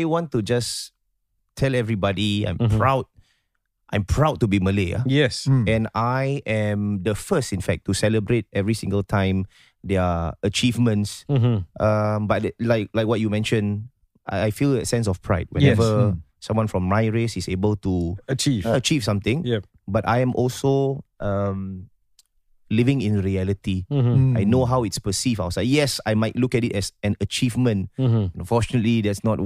want to just tell everybody i'm mm-hmm. proud I'm proud to be Malay. Ah. Yes. Mm. And I am the first, in fact, to celebrate every single time their achievements. Mm-hmm. Um, but like like what you mentioned, I, I feel a sense of pride whenever yes. mm. someone from my race is able to achieve uh, achieve something. Yep. But I am also um, living in reality. Mm-hmm. Hmm. I know how it's perceived outside. Yes, I might look at it as an achievement. Mm-hmm. Unfortunately, that's not